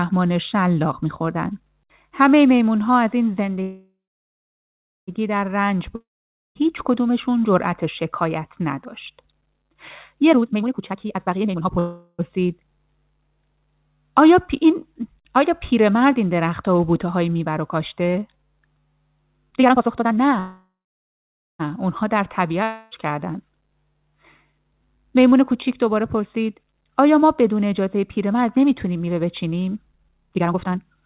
بیرحمانه شلاق میخوردند. همه میمون ها از این زندگی در رنج هیچ کدومشون جرأت شکایت نداشت. یه روز میمون کوچکی از بقیه میمون ها پرسید آیا, پی این... آیا پیرمرد این درخت ها و بوته های میبر و کاشته؟ دیگران پاسخ دادن نه اونها در طبیعت کردن. میمون کوچیک دوباره پرسید آیا ما بدون اجازه پیرمرد نمیتونیم میوه بچینیم؟ دیگران گفتند